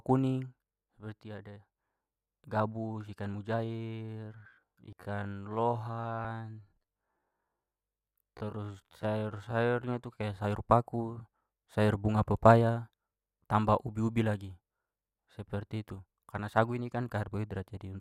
kuning seperti ada gabus, ikan mujair, ikan louhan. Terus sayur-sayurnya itu kayak sayur paku, sayur bunga pepaya, tambah ubi-ubi lagi, seperti itu. Karena sagu ini kan karbohidrat jadi